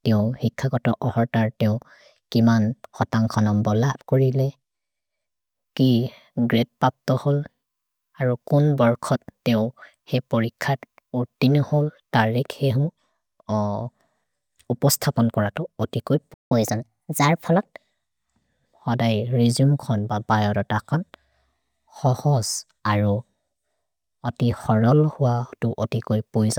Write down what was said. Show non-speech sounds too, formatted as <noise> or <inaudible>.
तेओ हिकगत अहोतार् तेओ किमन् हतन् खनम् बलप् कोरि ले, कि ग्रेत्पप्तहोल्, अरो कोन् बर्खत् तेओ हे परिखत् ओर् तिनेहोल्, तरेक् हेउ <hesitation> उपस्थपन् कोरतो अतिकोइ पोइजोन्। जर् फलत्, होदय् रेजमेखन् ब बिओदतखन्, होहोस् अरो अति हरोल् हुअ अतिकोइ पोइजोन्,